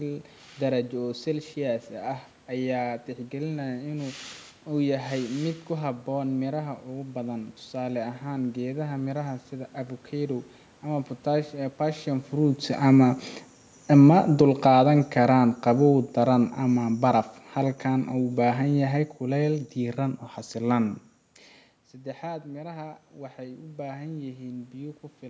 darajo oo Celsius ah ayaa la tixgeliyaa inuu yahay mid ku habboon miraha ugu badan. Tusaale ahaan, geedaha midhaha sida avocado ama passion fruit ma dulqaadan karaan qabow daran ama baraf, halka ay u baahan yihiin kulayl diirran oo xasilan. Saddexaad, miraha waxay u baahan yihiin biyo ku